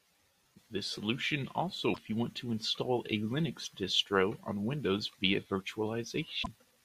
This solution also if you want to install a Linux distro on Windows via virtualization.